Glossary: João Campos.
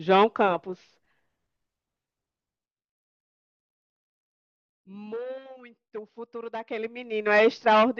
João Campos. Muito. O futuro daquele menino é extraordinário.